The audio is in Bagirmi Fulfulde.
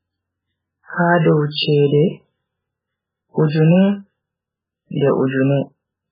ha dow cede ujune nde ujune.